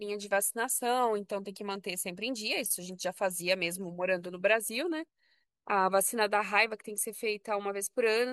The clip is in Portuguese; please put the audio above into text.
de vacinação, então tem que manter sempre em dia. Isso a gente já fazia mesmo morando no Brasil, né? A vacina da raiva, que tem que ser feita uma vez por ano,